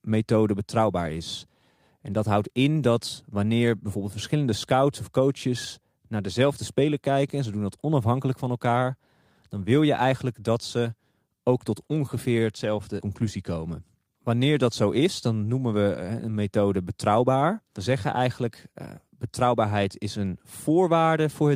methode betrouwbaar is. En dat houdt in dat wanneer bijvoorbeeld verschillende scouts of coaches naar dezelfde speler kijken en ze doen dat onafhankelijk van elkaar, dan wil je eigenlijk dat ze ook tot ongeveer hetzelfde conclusie komen. Wanneer dat zo is, dan noemen we eh, een methode betrouwbaar. We zeggen eigenlijk, eh, betrouwbaarheid is een voorwaarde voor het